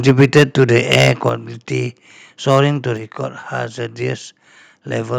contributed to the air quality soaring to record hazardous levels